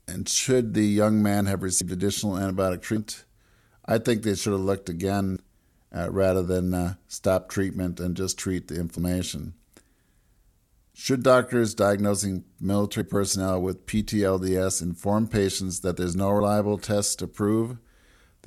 And should the young man have received additional antibiotic treatment, I think they should have looked again uh, rather than uh, stop treatment and just treat the inflammation. Should doctors diagnosing military personnel with PTLDS inform patients that there's no reliable test to prove